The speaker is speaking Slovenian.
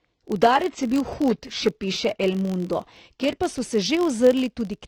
Udarec je bil hud, še piše El Mundo, kjer pa so se že ozrli tudi k